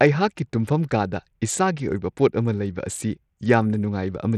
ꯑꯩꯍꯥꯛꯀꯤ ꯇꯨꯝꯐꯝ ꯀꯥꯗ ꯏꯁꯥꯒꯤ ꯑꯣꯏꯕ ꯄꯣꯠ ꯑꯃ ꯂꯩꯕ ꯑꯁꯤ ꯌꯥꯝꯅ ꯅꯨꯡꯉꯥꯏꯕ ꯑꯃꯅꯤ